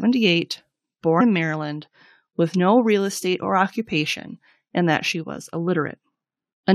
78, born in Maryland, with no real estate or occupation, and that she was illiterate.